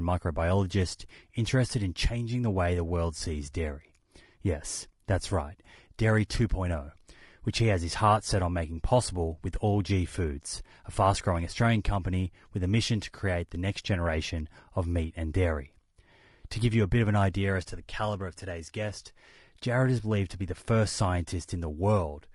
and microbiologist interested in changing the way the world sees dairy. Yes, that's right, Dairy 2.0, which he has his heart set on making possible with All G Foods, a fast growing Australian company with a mission to create the next generation of meat and dairy. To give you a bit of an idea as to the calibre of today's guest, Jared is believed to be the first scientist in the world